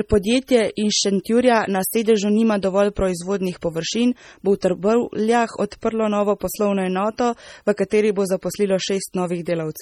podjetje iz Šentjurja na sedežu nima dovolj proizvodnih površin, bo v Trbovljah odprlo novo poslovno enoto, v kateri bo zaposlilo šest novih delavcev.